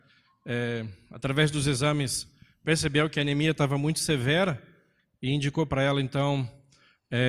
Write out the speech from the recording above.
é, através dos exames, percebeu que a anemia estava muito severa e indicou para ela, então, é,